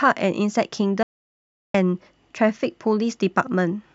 Park and Insect Kingdom and Traffic Police department